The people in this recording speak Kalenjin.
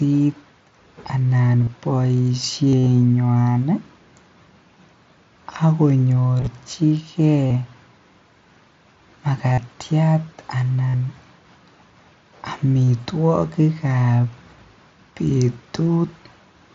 anan boisiet nyuan ih konyorchike magatiat anan amituakik kab betut.